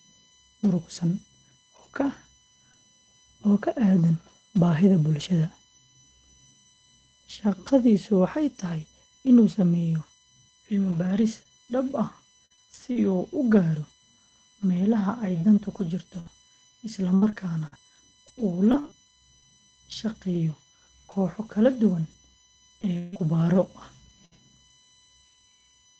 durugsan oo ku aaddan baahiyaha bulshada. Shaqadiisu waxay tahay inuu sameeyo cilmi-baaris dhab ah si uu u garto meelaha ay dantu ku jirto, isla markaana uu la shaqeeyo kooxo kala duwan oo khubaro ah,